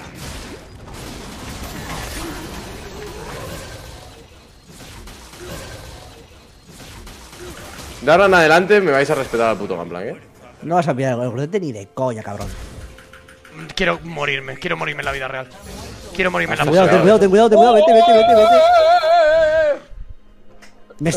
De ahora en adelante me vais a respetar al puto Gamplan, ¿eh? No vas a pillar el grudete ni de coña, cabrón. Quiero morirme, quiero morirme en la vida real. Quiero morirme en la vida real. cuidado, cuidado, cuidado, vete, vete, vete, vete. Oh, oh, oh, me